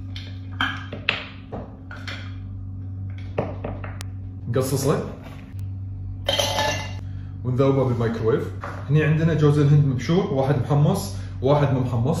نقصصه ونذوبه بالميكرويف هنا عندنا جوز الهند مبشور واحد محمص واحد مو محمص